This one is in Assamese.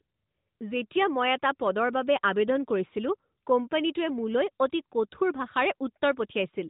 যেতিয়া মই এটা পদৰ বাবে আৱেদন কৰিছিলোঁ, কোম্পানীটোৱে মোলৈ অতি কঠোৰ ভাষাৰে উত্তৰ পঠিয়াইছিল